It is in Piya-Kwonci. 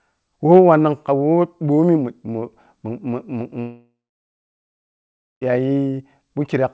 ɓou wannan kha wei ɓomi mun-mun-mun-mun diya yu wikkra